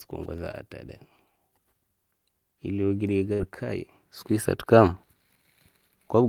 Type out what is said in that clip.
tsukad ngoza'a i law gida kai skwisat kam kobga